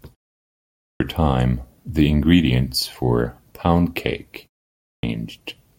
time the ingredients for pound cake changed.